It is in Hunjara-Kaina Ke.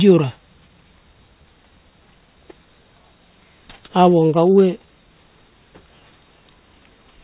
indiora awo anga uwe